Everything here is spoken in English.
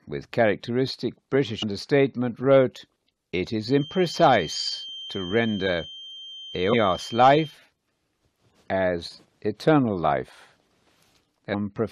with characteristic British understatement, wrote, It is imprecise to render Aeonios life as eternal life. That's from